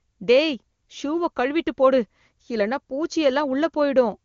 டேய், ஷூவை கழுவிட்டு போடு, இல்லன்னா பூச்சி எல்லாம் உள்ள போயிடும்.